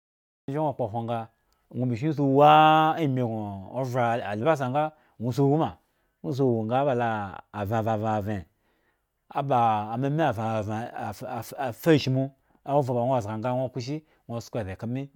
mvye nwo kpo khwo nga nwo bishin si wu ami gno vre alibasa nga si wu ma nwo si wu nga aba laa avava vren aba ama mi at at at afa shmu ovro ba nwo zga nga nwo kpoishi nwo sko sekhpa mi